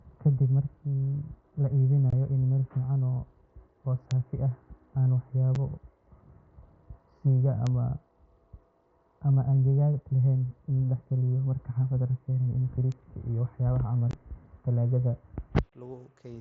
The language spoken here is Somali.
kadib marki la iibinaayo, in meel fican oo saafi ah aan waxbo siiga ah leheen lagu dex iibiyo, marki xafada lakeeno in talaagada lagu